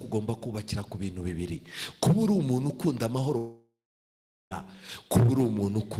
kugomba kubakira ku bintu bibiri kuba uri umuntu ukunda amahoro kuba uri umuntu